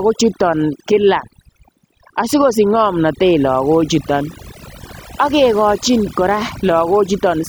chotoon kila asikosiich ngonamnatet lagook chutoon agikochiin lagook chutoon